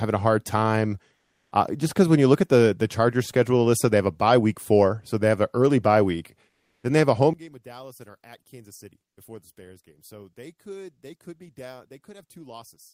having a hard time. Uh, just because when you look at the the Chargers schedule, Alyssa, they have a bye week four, so they have an early bye week. Then they have a home game with Dallas and are at Kansas City before this Bears game. So they could they could be down. They could have two losses.